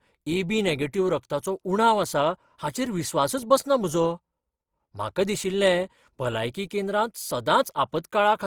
A B negative रक्ताचो उणाव आसा हाचेर विस्वासच बसना म्हजो. म्हाका दिशिल्लें भलायकी केंद्रांत सदांच आपतकाळाखातीर